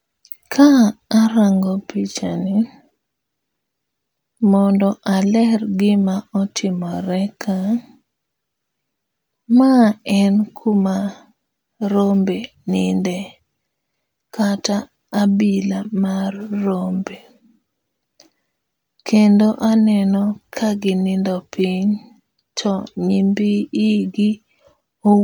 Ka arango pichani, mondo aler gima otimore ka, ma en kuma rombe ninde, kata abila mar rombe, kendo aneno ka ginindo piny to nyimbi igi